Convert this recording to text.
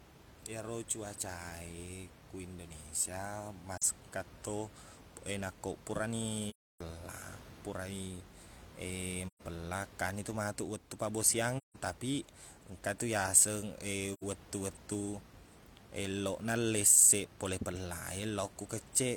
Iyaro cuaca e ku Indonesia, masekkang to e nako purani mapella. Purai mapella, kanitu matuq wettu pabbosiangnge. Tapiq engka tu iyaseng wettu-wettu eloqna lesseq pole pellae loko kecceq